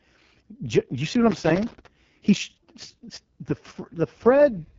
Do you see what I'm saying? He sh- the the Fred